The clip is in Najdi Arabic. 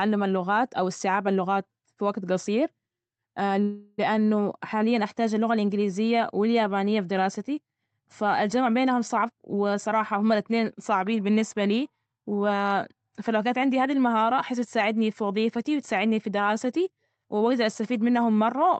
تعلم اللغات أو استيعاب اللغات في وجت جصير، لأنه حاليا احتاج اللغة الإنجليزية واليابانية في دراستي، فالجمع بينهم صعب وصراحة، هم الإثنين صعبين بالنسبة لي، و فلو كانت عندي هذه المهارة أحس تساعدني في وظيفتي وتساعدني في دراستي، وأجدر أستفيد منهم مرة،